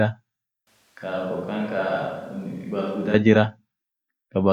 wotdara, tunii tranmission yedeni isun